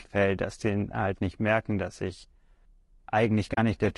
fällt, dass den halt nicht merken, dass ich eigentlich gar nicht der